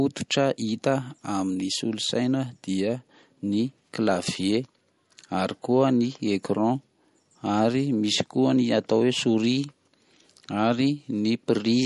fototra hita amin'ny solosaina dia ny clavier ary ko ny ecran ary misy koa ny atao hoe souris, ary ny prise,